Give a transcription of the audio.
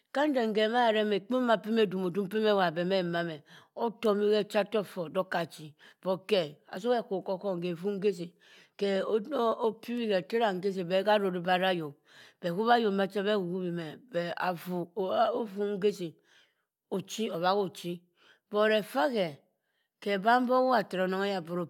Ekande khe mare ma ekpo byo pa meh dumozum pyima ewa beh meh emah me, otomi hochatok ffor dokah achi. But ghe, asohe aghok koghom khe offu ngezii e. khe opyi, khe tara ngezii beh haarori beh arayok. Bahuwa ayok macha beh huwimeh e. Bet onuu ngezii oshi, obhahi ochi. But effah ghe, ghe ban beh owobha tara onong aya but